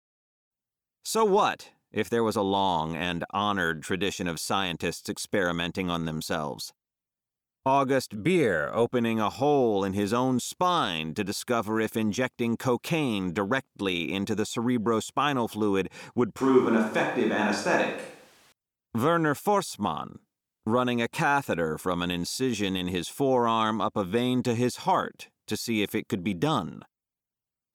So what if there was a long and honored tradition of scientists experimenting on themselves? August Bier opening a hole in his own spine to discover if injecting cocaine directly into the cerebrospinal fluid would prove an effective anesthetic. Werner Forssmann running a catheter from an incision in his forearm up a vein to his heart to see if it could be done.